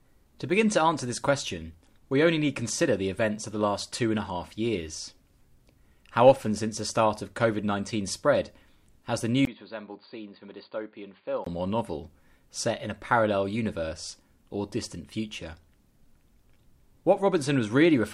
To begin to answer this question, we only need consider the events of the last two and a half years. How often since the start of COVID 19 spread has the news resembled scenes from a dystopian film or novel set in a parallel universe or distant future? What Robinson was really